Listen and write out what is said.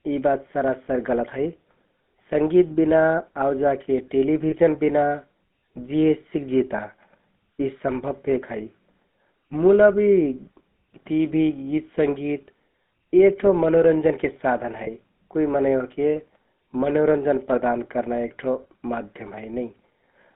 बात सरासर गलत है । संगित बिना आउ जाके टेलिभिजन बिना जिये सिकजिता, यि सम्भब फेक है मुल अब यि टिभि, गित संगित यि एक ठो मनोरन्जनके साधन है । कुइ मनैं ओहके मनोरन्जन प्रदान करना एक ठो माध्यम है नै ।